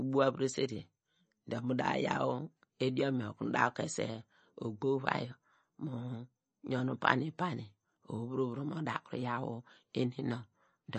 dor uviresete dor mu da yaw idiom yor mu kese ogbo uvai yaw mu yon pani pani owei vuro vuro mo yaw inu nonw